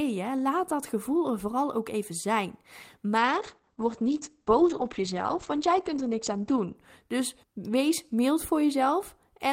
oké, Laat dat gevoel er vooral ook even zijn. Maar word niet boos op jezelf, want jij kunt er niks aan doen. Dus wees mild voor jezelf.